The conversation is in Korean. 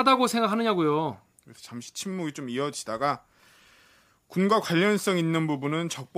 생각하느냐고요. 그래서 잠시 침묵이 좀 이어지다가 군과 관련성 있는 부분은